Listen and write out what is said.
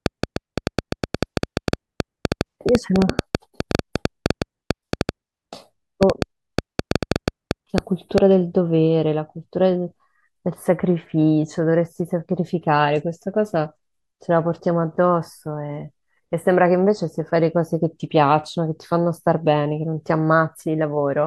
io sono... boh, la cultura del dovere, la cultura del, del sacrificio, dovresti sacrificare, questa cosa ce la portiamo addosso e, e sembra che invece se fai le cose che ti piacciono, che ti fanno star bene, che non ti ammazzi di lavoro,